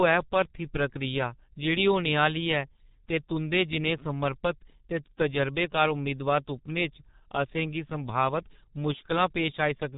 ऐ भरथी प्रक्रिया जेह्ड़ी होने आह्‌ली ऐ, ते तुंʼदे जनेहे समर्पत ते तजरबेकार उम्मीदवार तुप्पने च असें गी संभावत मुश्कलां पेश आई